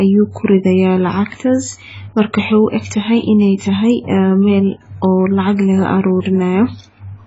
ayu kuridhaya lacagtas in ee tahay meel lacag laga arurinayo